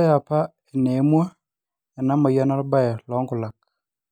apa eneimua ena moyian orbae loonkulak